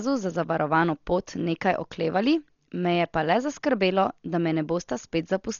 za zavarovano pot nekaj oklevali, me je pa le zaskrbelo, da me ne bosta spet